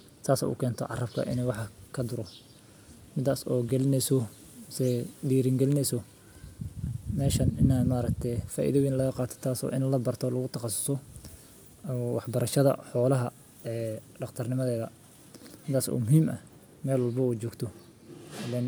taas oo u keento carabka in wax ka durro. Midaas oo gelinayso, isee dhiirin gelinayso. Naashan in aan maareytee faaiido wayn la yaqaato taas oo in la barto lagu takhasuso. Uuu waxbarashada xoolaha, ee dhakhtar nimadeega. Midaas muhiim ah meel walbo u joogto. Lan